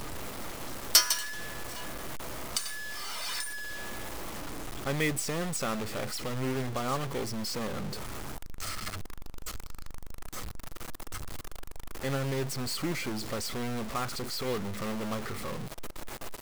I made sand sound effects by moving bionicles in sand, and I made some swooshes by swinging a plastic sword in front of the microphone.